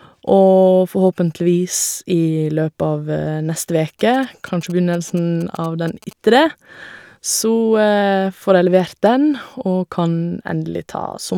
Og forhåpentligvis i løpet av neste veke, kanskje begynnelsen av den etter det, så får jeg levert den og kan endelig ta